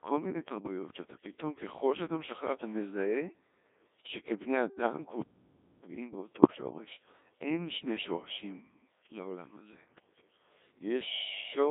כל מיני תרבויות שאתה פתאום, ככל שאתה משחרר, אתה מזהה שכבני אדם כולנו נוגעים באותו שורש. אין שני שורשים לעולם הזה. יש